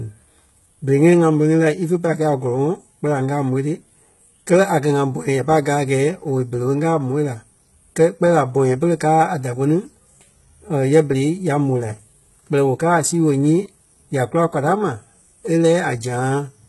Berei ŋai ŋá môi ŋí la ífe pâi kɛ̂i a gɔ́lɔŋɔɔ kpɛɛ la ŋ́gaa mó ti kɛlɛ a kɛ̀ ŋa bɔ̃yɛ ya pâi gaa a gɛɛ owei berei ɓé ŋ́gaa mó la. Kɛ kpɛɛ la bɔ̃yɛ pere káa a̍ da kpɛni yɛ berei ya mó la. Kpɛlɛɛ-woo káa a sii-woo nyii ya kúla kwaa da ma e lɛ́ɛ a zã́a.